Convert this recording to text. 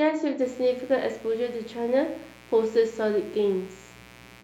shares with the significant exposure to China posted solid gains